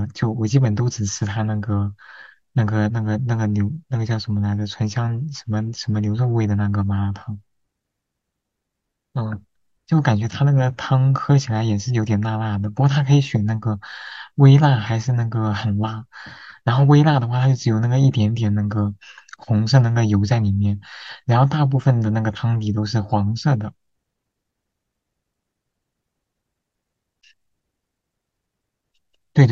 就我基本都只吃他那个、那个、那个、那个牛，那个叫什么来着？醇香什么什么牛肉味的那个麻辣烫。嗯，就感觉它那个汤喝起来也是有点辣辣的，不过它可以选那个微辣还是那个很辣。然后微辣的话，它就只有那个一点点那个红色那个油在里面，然后大部分的那个汤底都是黄色的。对